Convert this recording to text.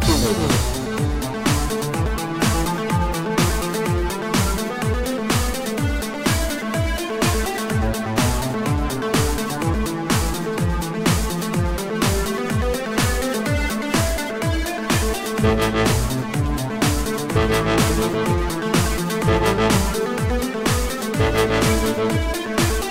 Thank you.